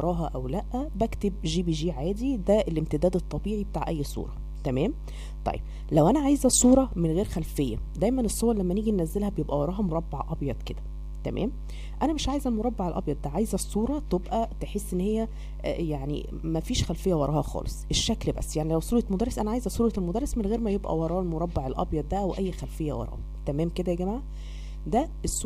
وراها أو لأ بكتب جي بي جي عادي ده الامتداد الطبيعي بتاع أي صورة تمام طيب لو أنا عايزة صورة من غير خلفية دايما الصور لما نيجي ننزلها بيبقى وراها مربع أبيض كده تمام انا مش عايزه المربع الابيض ده عايزه الصوره تبقى تحس ان هي آه، يعني ما فيش خلفيه وراها خالص الشكل بس يعني لو صوره مدرس انا عايزه صوره المدرس من غير ما يبقى وراه المربع الابيض ده او اي خلفيه وراه تمام كده يا جماعه ده الصوره